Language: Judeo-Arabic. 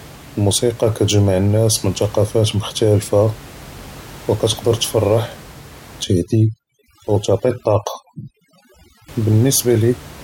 אלמוסיקי כתג’מע אלנס מן ת’קאפות מכתלעפה וכתقدر תפרח ת’הדי או ת’עתי אלطاقה. בנסבה ליא